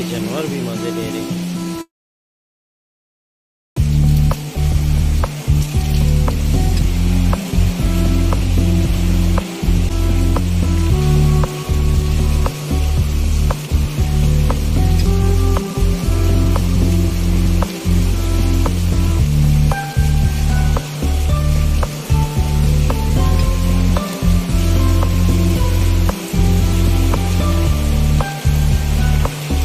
जानवर भी मज़े ले रहे हैं